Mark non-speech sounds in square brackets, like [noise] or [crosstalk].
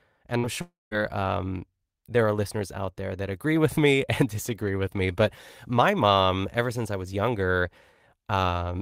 And I'm sure there um there are listeners out there that agree with me [laughs] and disagree with me, but my mom, ever since I was younger, um,